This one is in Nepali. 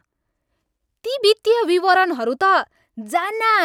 ती वित्तीय विवरणहरू त जानाजानी